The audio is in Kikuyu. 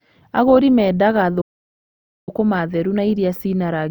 Agurĩ mendaga thũkũma theru na irĩa cina rangi